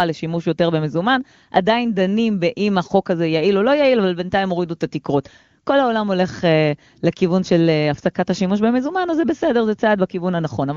לשימוש יותר במזומן. עדיין דנים באם החוק הזה יעיל או לא יעיל, אבל בינתיים הורידו את התקרות. כל העולם הולך אה, לכיוון של אה, הפסקת השימוש במזומן, אז זה בסדר, זה צעד בכיוון הנכון. אבל